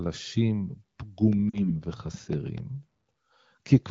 חלשים, פגומים וחסרים. כי כבר